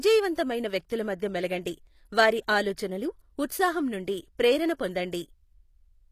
విజయవంతమైన వ్యక్తుల మధ్య మేలగండి. వారి ఆలోచనలు, ఉత్సాహం నుండి ప్రేరణ పొందండి.